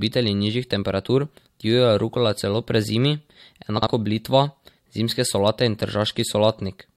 ljubitelji nižjih temperatur, divja rukola celo prezimi, enako blitva, zimske solate in tržaški solatnik.